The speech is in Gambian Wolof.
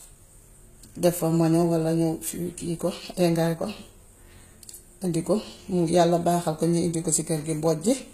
dafa man a walla ñu kii ko eengere ko, undi ko, yàlla baaxal ko ñu undi ko si kër gi bojji,